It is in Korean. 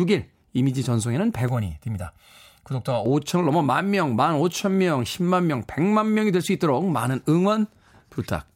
이미지 전송에는 100원이 듭니다. 구독자가 5천을 넘어 만 명, 만 5천 명, 10만 명, 100만 명이 될 수 있도록 많은 응원